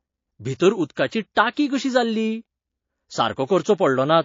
भितर उदकाची टांकी कशी जाल्ली. सारको करचो पडलोना